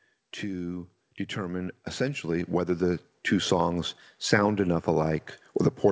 to determine essentially whether the two songs sound enough alike or the